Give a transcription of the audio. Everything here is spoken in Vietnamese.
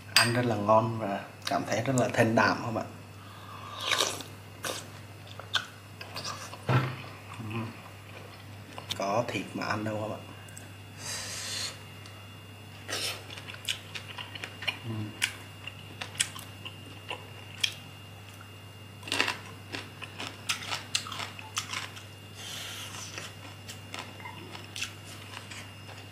ăn rất là ngon và cảm thấy rất là thanh đạm không bạn có thịt mà ăn đâu không bạn